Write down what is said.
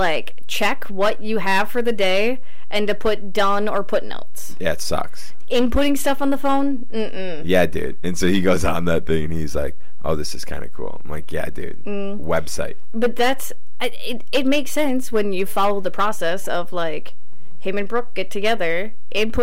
like check what you have for the day and to put done or put notes. Yeah, it sucks. Inputting stuff on the phone? Mm-mm. Yeah, dude. And so he goes on that thing and he's like, oh, this is kind of cool. I'm like, yeah, dude. Mm. Website. But that's, it, it makes sense when you follow the process of like, him and Brooke get together, input